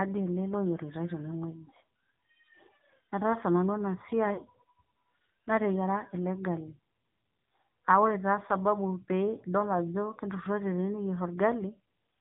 taadoi ele loyiaritai tene oji. Ataasa nanu ena siai nateyiara ele gali, aa ore taa sababu peyie idol ajo kintururote tenikiyeir orgali,